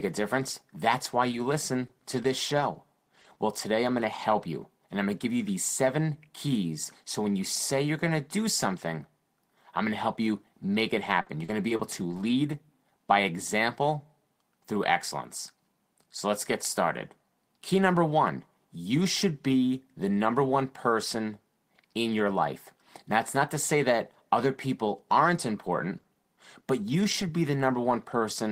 a difference? That's why you listen to this show. Well, today I'm going to help you, and I'm going to give you these seven keys. So when you say you're going to do something, I'm going to help you make it happen. You're going to be able to lead by example through excellence. So let's get started. Key number one you should be the number one person in your life. Now, it's not to say that other people aren't important, but you should be the number one person